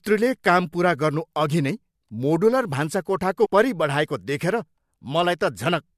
मिस्त्रीले काम पुरा गर्नुअघि नै मोडुलर भान्साकोठाको मनपरी बढाएको देखेर मलाई त झनक्क